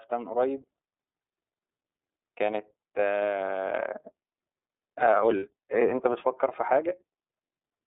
عرفتها من قريب كانت آه اقول لك آه، انت بتفكر في حاجه